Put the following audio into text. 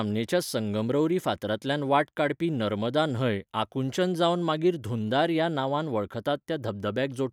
नामनेच्या संगमरवरी फातरांतल्यान वाट काडपी नर्मदा न्हंय आकुंचन जावन मागीर धुंधार ह्या नांवान वळखतात त्या धबधब्याक जोडटा.